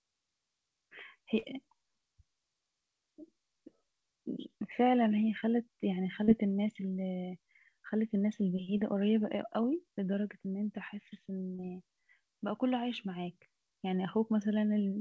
هي فعلا هي خلت يعني خلت الناس اللي خلت الناس البعيدة قريبة قوي لدرجة ان انت حاسس ان بقى كله عايش معاك يعني اخوك مثلا ال-